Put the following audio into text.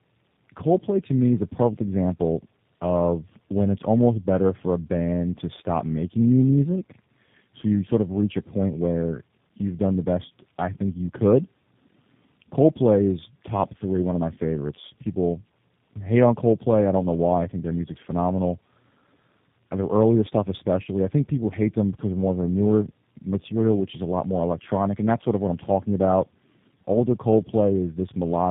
Coldplay to me is a perfect example of when it's almost better for a band to stop making new music. So you sort of reach a point where you've done the best I think you could. Coldplay is top three, one of my favorites. People hate on Coldplay. I don't know why. I think their music's phenomenal. Their earlier stuff, especially, I think people hate them because of more of their newer material, which is a lot more electronic, and that's sort of what I'm talking about. Older Coldplay is this melodic,